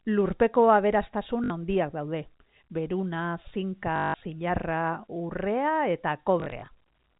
Lurpeko aberastasun handiak daude: beruna, zinka, zilarra, urrea eta kobrea.